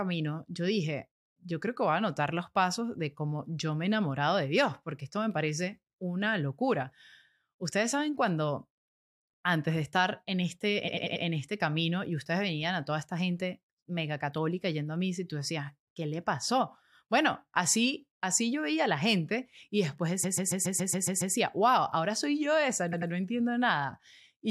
camino yo dije, yo creo que voy a anotar los pasos de cómo yo me he enamorado de Dios, porque esto me parece una locura. Ustedes saben cuando antes de estar en este, en este camino y ustedes venían a toda esta gente mega católica yendo a misa y tú decías, ¿qué le pasó? Bueno, así, así yo veía a la gente y después decía, wow, ahora soy yo esa, no entiendo nada. Y